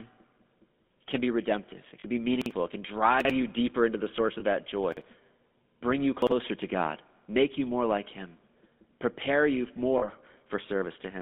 can be redemptive, it can be meaningful, it can drive you deeper into the source of that joy, bring you closer to God, make you more like Him, prepare you more for service to